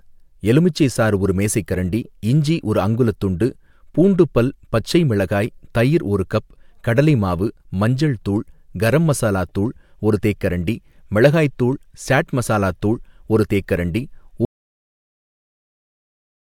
எலுமிச்சை சாறு ஒரு மேசைக்கரண்டி இஞ்சி ஒரு அங்குலத் துண்டு பூண்டு பல் பச்சை மிளகாய் தயிர் ஒரு கப் கடலை மாவு மஞ்சள் தூள் கரம் மசாலாத்தூள் ஒரு தேக்கரண்டி மிளகாய்த்தூள் சாட் மசாலாத்தூள் ஒரு தேக்கரண்டி